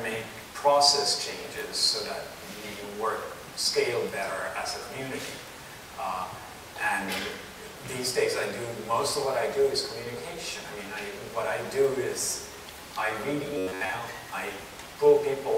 make process changes so that we work scale better as a community. Uh, and these days I do, most of what I do is communication. I mean, I, what I do is I read email, I pull